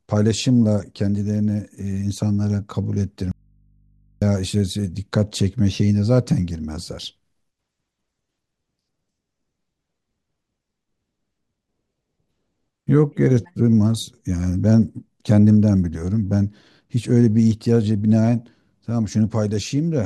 paylaşımla kendilerini e, insanlara kabul ettirme veya işte şey- dikkat çekme şeyine zaten girmezler. Yok yere Girmez. Yani ben kendimden biliyorum. Ben hiç öyle bir ihtiyaca binaen tamam şunu paylaşayım da